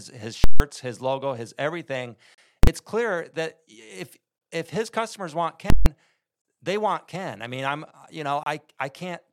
his shirts his logo his everything it's clear that if if his customers want Ken, they want Ken. I mean, I'm you know, I I can't